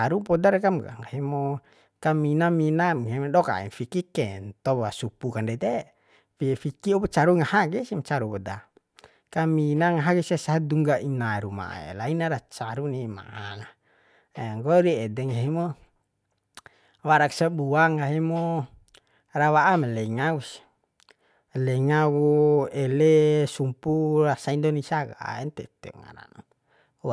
poda dekam ka nggahi mu ka mina minam ngahim dokaim fiki kentopa supu kandede diki waup ceru ngaha ke sim caru poda kamina ngaha kai sia saha dungga ina rumaee lainar caru ni'ma na ngori ede nggahi mu warak sabua ngahi mu ra wa'am lengaksi lenga ku ele sumpu rasa indonesia ka ntt ku ngara na